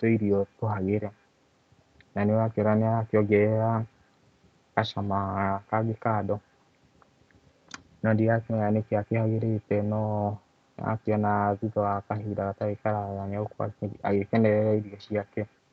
tũirio tũhagĩre, na nĩwakĩona nĩarakĩongerera gacama kangĩ kando, no ndirakĩmenya nĩkĩ akĩhagĩrĩte no nĩwakĩona thutha wa kahinda gatarĩ karaya nĩegũkorwo agĩkenerera irio ciake.